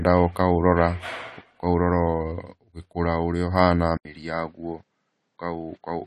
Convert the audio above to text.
nĩũrĩendaga ũkaũrora, ũkaũrora ũgĩkũra ũrĩa ũhana, mĩri yaguo,